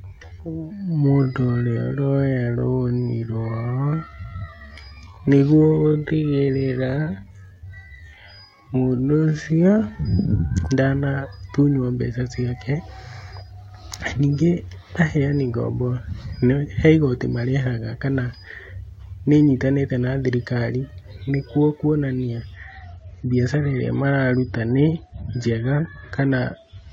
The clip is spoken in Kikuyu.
mũndũ ũrĩa ũroya roni rũao, nĩguo gũtigĩrĩra, mũndũ ũcio, ndanatunyo mbeca ciake. Ningĩ, aheani ngombo, he igoti marĩhaga kana, ,nĩnyitanĩte na thirikari, nĩkuo kuonania, mbiacara ĩrĩa mararuta nĩ, njega, kana nĩ, njega na ti ya ngungo, nĩguo